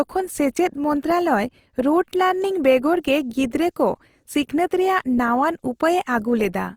ᱡᱚᱠᱷᱚᱱ ᱥᱮᱪᱮᱫ ᱢᱚᱱᱛᱨᱟᱞᱚᱭ ᱨᱳᱴ ᱞᱟᱨᱱᱤᱝ ᱵᱮᱜᱚᱨ ᱜᱮ ᱜᱤᱫᱽᱨᱟᱹ ᱠᱚ ᱥᱤᱠᱷᱱᱟᱹᱛ ᱨᱮᱭᱟᱜ ᱱᱟᱣᱟᱱ ᱩᱯᱟᱹᱭᱮ ᱟᱹᱜᱩ ᱞᱮᱫᱟ ᱾